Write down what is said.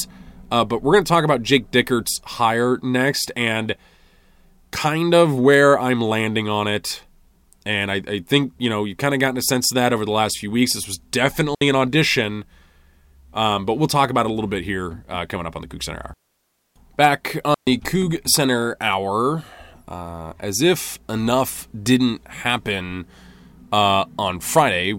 Uh, but we're going to talk about Jake Dickert's hire next and kind of where I'm landing on it. And I, I think, you know, you kind of gotten a sense of that over the last few weeks. This was definitely an audition, um, but we'll talk about it a little bit here uh, coming up on the CougCenter Hour. Back on the Kook Center Hour, uh, as if enough didn't happen uh, on Friday,